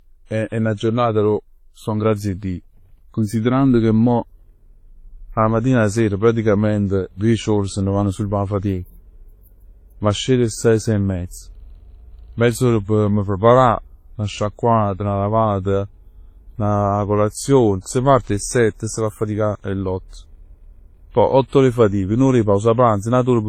è è 'na giornata arò sto n'grazia 'e Dij. Considerann che mo d' 'a matin a ser diec ore se ne vanno praticamente p' 'a fatic. M'scet 'e sei, sei e mezz. Mezz'ora p' p' m' preparà. 'Na sciacquata, 'na lavata, 'na colazion. S' parte 'e sett e s' va a faticà 'e l'ott. Poj otto ore 'e fatic, n'ora 'e pausa pranzo, n'ata ora p'